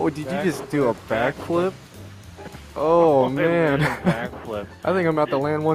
Oh, did back you just do a backflip? Back oh, man. Backflip. I think I'm about to land one,